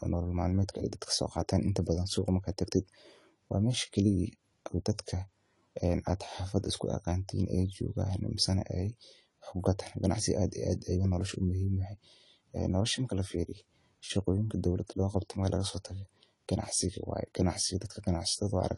oo nolol malmeedka ey dadka kasooqatan inta badha suuqa marka tagtid waa mesha kalix ey dadka ad xafad iskuaqantin ey joogan misa neh kugataan ganacsiga aad iyo aad eyu nolosha muhiim uyahay. Nolosha marka lafiiriyo shaqooyinka dowlada looqabto waa lagasotage ganacsiga waye, ganacsiga dadka ganacsadha waa aragte